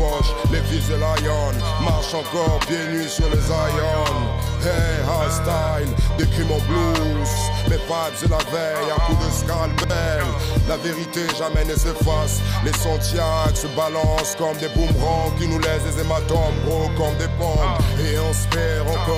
poche. Les fils de Lion marche encore bien nu sur les Zion Hey, high style, décris mon blues. Mes vibes de la veille, à coup de la vérité jamais ne s'efface. Les Santiago se balancent comme des boomerangs qui nous laissent des hématomes gros comme des pommes. Et on se perd encore